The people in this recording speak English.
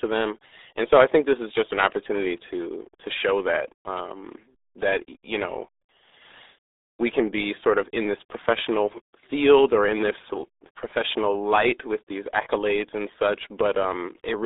to them. And so I think this is just an opportunity to to show that um, that you know we can be sort of in this professional field or in this professional light with these accolades and such, but um, it